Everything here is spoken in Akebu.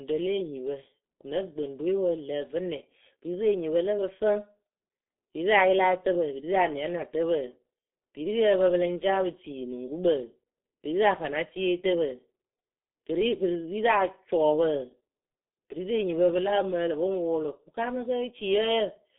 le enyipǝ nǝ gbɨŋrǝ we wǝǝ lǝ vɨ nɛŋ pɨ ri rɨ enyipǝ lǝ ǝpǝ fǝŋ pɨ ri rɨ ayɩlayɩtǝpǝ pɨ ri rɨ aniatniatǝpǝ pɨ ri rɨ ǝpǝ pɨ lɨŋ caa pɨ tii wɨnuŋkukpǝ pɨ ri rɨ afanacɩyeetǝpǝ pɨ ri pɨ ri rɨ acɔɔpǝ pɨ ri rɨ enyipǝ pɨ lǝ́ǝ mǝǝnɨ pɨŋ wʊʊlʊ wɨ kaamɨ ke cii yǝ ǝyǝ